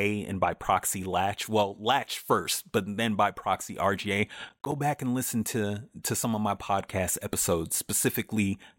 and by proxy Latch, well, Latch first, but then by proxy R/GA, go back and listen to, to some of my podcast episodes, specifically